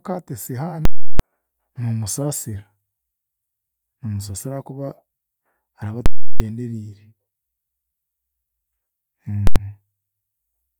akaata esihaani, noomusaasira, noomusaasira ahakuba araba atakigyendereire.